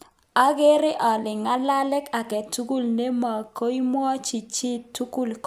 Agere ale ng'alalet age tugul ne magoimwochi chiitng'ung